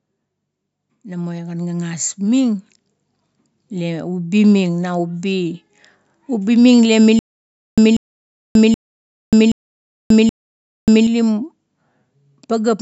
Namo eagan gagas ming me ubi min nau ubi, ubi ming le milim milim pageap